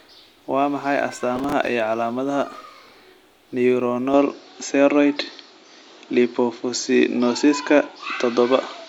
Waa maxay astamaha iyo calaamadaha Neuronal ceroid lipofuscinosiska todobaa?